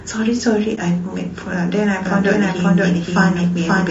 sorry sorry I've made fun then I found that he made fun of me everybody